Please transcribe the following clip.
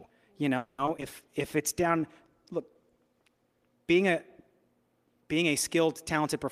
you know if if it's down look being a being a skilled talented